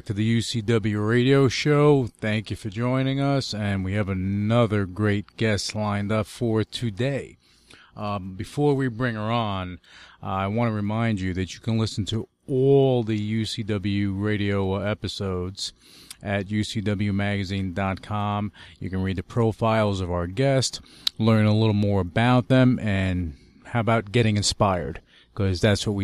to the UCW Radio Show. Thank you for joining us, and we have another great guest lined up for today. Um, before we bring her on, uh, I want to remind you that you can listen to all the UCW radio episodes at ucwmagazine.com. You can read the profiles of our guests, learn a little more about them, and how about getting inspired? Because that's what we